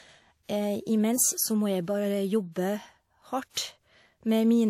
Imens så må jeg bare jobbe hardt med mine